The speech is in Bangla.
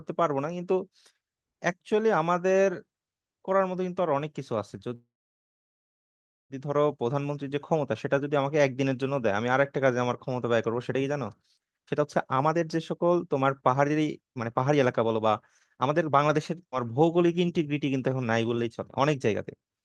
করতে পারবো না কিন্তু অ্যাকচুয়ালি আমাদের করার মতো কিন্তু আর অনেক কিছু আছে যদি ধরো প্রধানমন্ত্রীর যে ক্ষমতা সেটা যদি আমাকে একদিনের জন্য দেয় আমি আরেকটা কাজে আমার ক্ষমতা ব্যয় করবো সেটা কি জানো সেটা হচ্ছে আমাদের যে সকল তোমার পাহাড়ি মানে পাহাড়ি এলাকা বলো বা আমাদের বাংলাদেশের তোমার ভৌগোলিক ইন্টিগ্রিটি কিন্তু এখন নাই বললেই চলে অনেক জায়গাতে